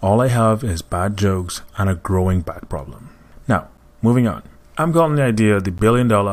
All I have is bad jokes and a growing back problem. Now, moving on. I'm calling the idea the billion dollar